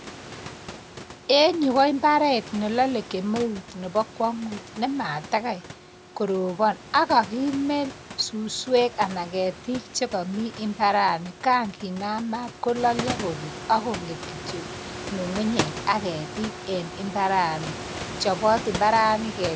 En yu ko imbaret nelolee kemeut nebokwongut. Nematakai koroobon ak Kimmel suswek anan ketik chekomii imbarani, kanginaam maat kololyoo kobek. Akongeet kityok ngungunyek ak ketik en imbarani. chobot imbarani